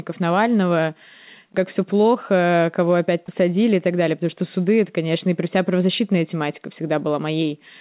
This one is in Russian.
Навального, как все плохо, кого опять посадили и так далее. Потому что суды, это, конечно, и вся правозащитная тематика всегда была моей